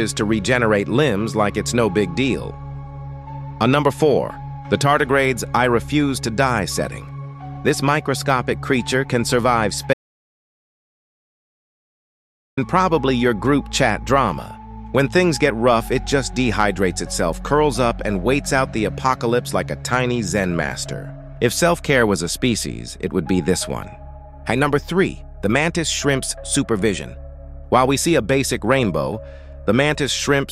to regenerate limbs like it's no big deal. On number four, the tardigrade's I refuse to die setting. This microscopic creature can survive space, and probably your group chat drama. When things get rough, it just dehydrates itself, curls up, and waits out the apocalypse like a tiny Zen master. If self-care was a species, it would be this one. And number three, the mantis shrimp's supervision. While we see a basic rainbow, the mantis shrimp